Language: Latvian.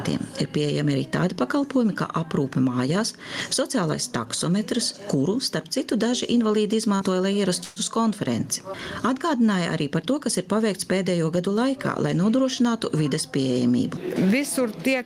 Ir pieejami arī tādi pakalpojumi kā aprūpe mājās, sociālais taksometrs, kuru, starp citu, daži invalīdi izmantoja, lai ierastos uz konferenci. Atgādināja arī par to, kas ir paveikts pēdējo gadu laikā, lai nodrošinātu vides pieejamību. Visur tiek